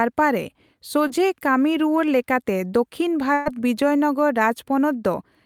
ᱡᱟᱨᱯᱟᱨᱮ ᱥᱚᱡᱷᱮ ᱠᱟᱹᱢᱤᱨᱩᱣᱟᱹᱲ ᱞᱮᱠᱟᱛᱮ ᱫᱚᱠᱷᱤᱱ ᱵᱷᱟᱨᱚᱛ ᱵᱤᱡᱚᱭᱱᱚᱜᱚᱨ ᱨᱟᱡᱯᱚᱱᱚᱛ ᱫᱚ